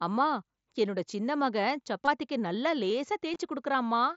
அம்மா, என்னோட சின்ன மகன் சப்பாத்திக்கு நல்லா லேசா தேய்ச்சு குடுக்கறாம்மா.